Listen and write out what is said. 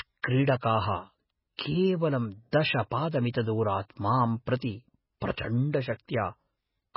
क्रीडकाः केवलं दश पादमितदूरात् मां प्रति प्रचण्डशक्त्या